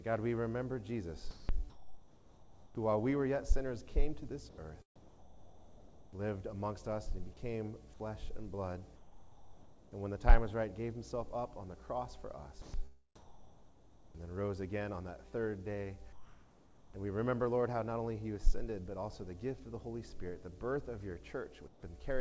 God, we remember Jesus, who while we were yet sinners came to this earth, lived amongst us, and became flesh and blood. And when the time was right, gave himself up on the cross for us, and then rose again on that third day and we remember, Lord, how not only you ascended, but also the gift of the Holy Spirit, the birth of your church, what's been carried